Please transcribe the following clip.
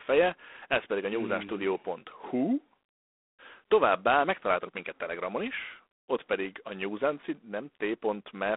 feje. Ez pedig a nyúzánstudio.hu. Továbbá megtaláltok minket Telegramon is, ott pedig a Newsanci, nem t.me